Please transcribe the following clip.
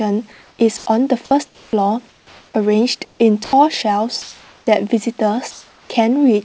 is on the first floor arranged in tall shelves that visitors can reach